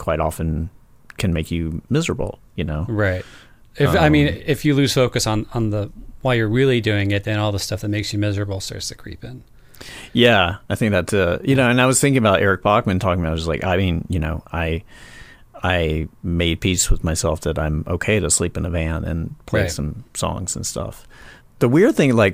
quite often can make you miserable you know right if um, i mean if you lose focus on on the while you're really doing it, then all the stuff that makes you miserable starts to creep in. Yeah, I think that's uh, you know, and I was thinking about Eric Bachmann talking about just like I mean, you know, I I made peace with myself that I'm okay to sleep in a van and play right. some songs and stuff. The weird thing, like